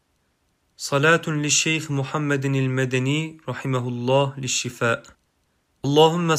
صلاة للشيخ محمد المدني رحمه الله للشفاء اللهم